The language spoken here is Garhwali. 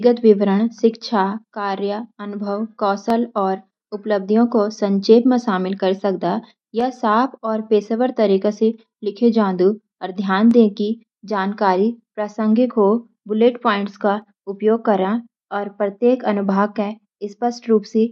विवरण, शिक्षा, कार्य अनुभव, कौशल, और उपलब्धियों को संक्षेप में शामिल करा। यह साफ और पेशेवर तरीके से लिखें जांदू छ, और ध्यान दें कि जानकारी प्रासंगिक हो। बुलेट पॉइंट्स का उपयोग करा और प्रत्येक अनुभाग को स्पष्ट रूप से